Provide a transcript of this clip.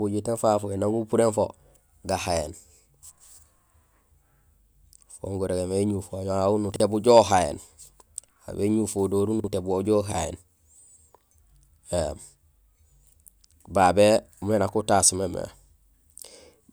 fufojitéén fafu éé, nang urin fo; gahayéén Fon gurémé éjuuf waañ wawu nutééb ujoow uhayéén; aw bé nuuf wo déru nutééb wo ujoow uhayéén, éém babé mé nak utaas mémé